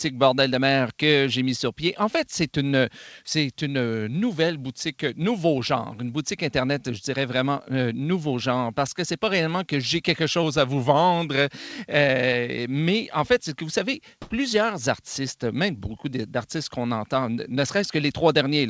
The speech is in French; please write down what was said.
Bordel de mer que j'ai mis sur pied. En fait, c'est une, c'est une nouvelle boutique, nouveau genre, une boutique Internet, je dirais vraiment un euh, nouveau genre, parce que c'est pas réellement que j'ai quelque chose à vous vendre, euh, mais en fait, c'est que vous savez, plusieurs artistes, même beaucoup d'artistes qu'on entend, ne serait-ce que les trois derniers